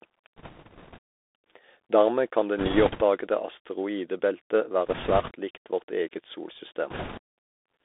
Dermed kan det nyoppdagede asteroidebelte være svært likt vårt eget solsystem.